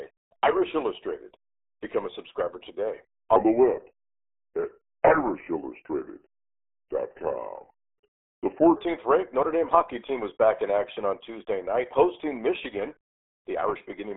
Irish Illustrated. Become a subscriber today on the web at irishillustrated.com. The 14th ranked Notre Dame hockey team was back in action on Tuesday night, hosting Michigan. The Irish beginning